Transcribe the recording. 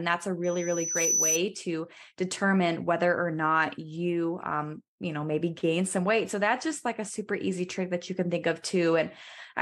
And that's a really, really great way to determine whether or not you um, you know, maybe gain some weight. So that's just like a super easy trick that you can think of too. And I